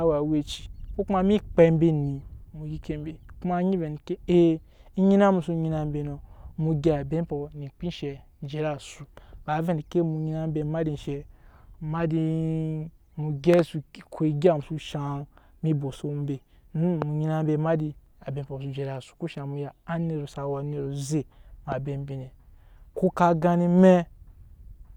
we aweii ko kuma eme ekpai embi eni emu yike embe kuma a nyi vɛ endeke ee enyinaa emu so nyina embe nɔ emu gyɛp abempɔ ne ete ede asu ba wai vɛ endeke emu ngina embe emada enshɛ emada emu gyɛp emu gyɛp emu so ko egya emu so shan obosoro me be ede asu ku shang emu ya anet sa we anet aze abem mbi ne